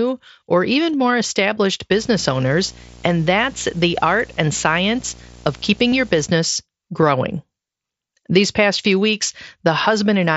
or even more established business owners, and that's the art and science of keeping your business growing. These past few weeks, the husband and